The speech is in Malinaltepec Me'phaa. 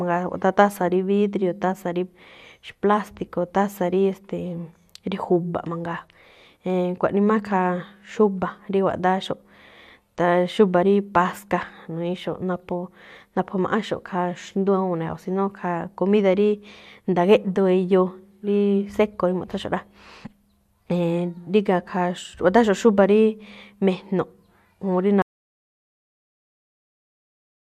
mangaa, gúꞌdoꞌ taza rí vidrio, taza rí, xú plástico, taza rí, e̱ste̱e̱, rí ju̱ba̱ꞌ mangaa. E̱e̱n, kuaꞌnii má khaa xúba̱ rí guaꞌdááxo̱ꞌ. xúba̱ rí paska, nu̱ñi̱íxo̱ꞌ napho, naphomaꞌánxo̱ꞌ khaa xndú awúun ne̱ ja- o si no, khaa comida rí nda̱a̱ géꞌdoo eyoo, ríí seco rí ma̱ꞌthánxo̱ꞌ rá. E̱e̱n, ríga̱ khaa, xx- guaꞌdááxo̱ꞌ xúba̱ rí me̱jno̱ꞌ, o rí